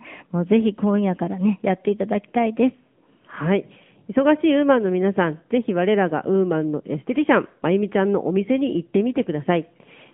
もうぜひ今夜からねやっていただきたいですはい。忙しいウーマンの皆さん、ぜひ我らがウーマンのエステティシャン、まゆみちゃんのお店に行ってみてください。